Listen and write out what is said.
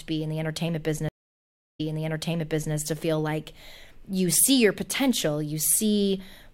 to be in the entertainment business to feel like you see your potential, you see